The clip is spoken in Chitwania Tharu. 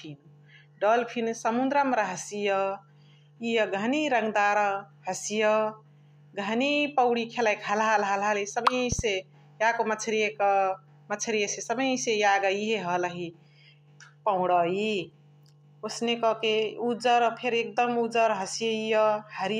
। Dolphin समुन्द्रमा रहसिय । इय गहनी रङ्दार हसिय, गहनी पौडी खेलाईक हलहली